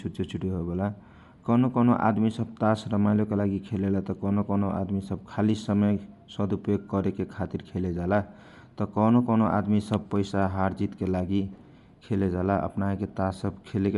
छुटे छुटे होवेला कौनो कोनो आदमी सब तास रमाइलो के लागी खेले जाला कौनो कौनो आदमी सब खाली समय सकुपयोग करेके खाथिर खेले जाला त कौनो कौनो आदमी पैसा हार जित के लागी खेले जाला